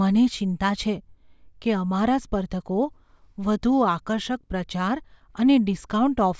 મને ચિંતા છે કે અમારા સ્પર્ધકો વધુ આકર્ષક પ્રચાર અને ડિસ્કાઉન્ટ